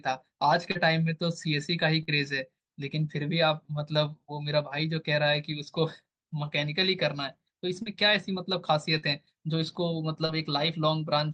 था आज के टाइम में तो सीएससी का ही क्रेज है लेकिन फिर भी आप मतलब वो मेरा भाई जो कह रहा है कि उसको मैकेनिकल ही करना है तो इसमें क्या ऐसी मतलब खासियत है जो इसको मतलब एक लाइफ लॉन्ग ब्रांच